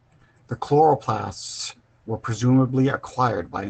The chloroplasts were presumably acquired by